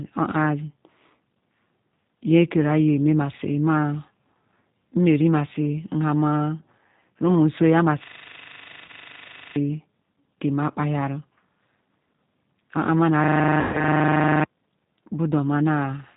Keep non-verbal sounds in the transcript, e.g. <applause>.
<hesitation> rumom zohia mari risimasi be na kpa hiara oah mana badu oma na